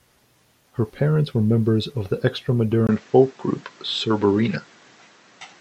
Her parents were members of the Extremaduran folk group Surberina.